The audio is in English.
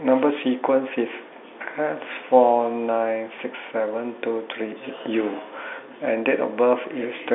Number sequence IS S four nine six seven two three eight U and Date of birth IS